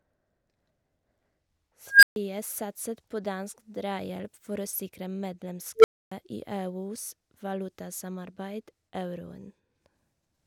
Sverige satset på dansk drahjelp for å sikre medlemskapet i EUs valutasamarbeid euroen.